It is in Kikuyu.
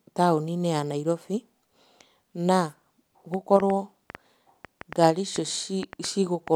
taũni-inĩ ya Nairobi, na gũkorwo ngari icio cigũkorwo